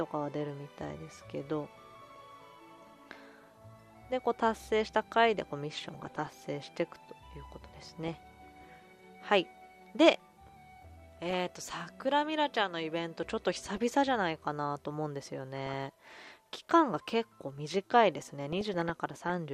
かは出るみたいですけど。で、こう達成した回でこうミッションが達成していくということですね。はい。で、えっ、ー、と、桜ミラちゃんのイベント、ちょっと久々じゃないかなと思うんですよね。期間が結構短いですね27から31